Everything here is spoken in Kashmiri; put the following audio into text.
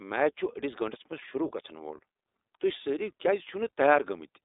میچ چھ أڈس گٲنٹس منز شروع گژھن وول۔ تہۍ سٲری کیازِ چھِو نہ تیار گمتۍ؟